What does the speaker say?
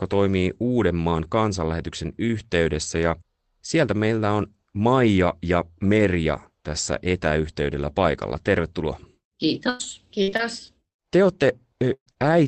toimii Uudenmaan kansanlähetyksen yhteydessä ja sieltä meillä on Maija ja Merja tässä etäyhteydellä paikalla. Tervetuloa. Kiitos. Kiitos. Te olette äiti